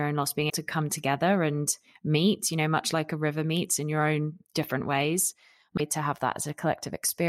your own loss, being to come together and meet, you know, much like a river meets in your own different ways. way to have that as a collective